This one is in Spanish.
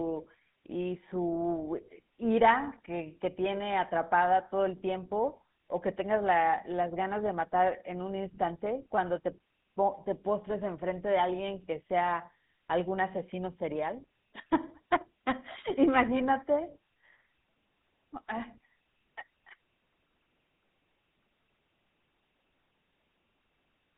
y su ira que, que tiene atrapada todo el tiempo, o que tengas la- las ganas de matar en un instante cuando te, po- te postres enfrente de alguien que sea algún asesino serial. Imagínate. Ah,